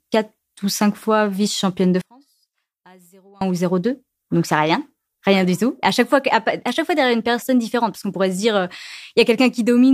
quatre ou cinq fois vice-championne de France à 0-1 ou 0-2. Donc, c'est rien. Rien du tout. À chaque fois, à, chaque fois derrière une personne différente, parce qu'on pourrait se dire, euh, il y a quelqu'un qui domine